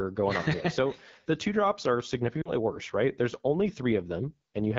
going on here. so the two drops are significantly worse, right? There's only three of them, and you